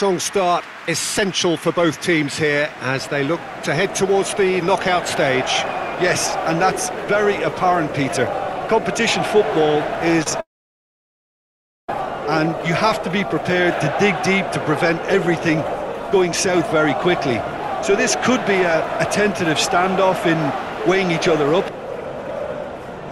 strong start, essential for both teams here as they look to head towards the knockout stage. Yes, and that's very apparent, Peter. Competition football is and you have to be prepared to dig deep to prevent everything going south very quickly. So this could be a, a tentative standoff in weighing each other up.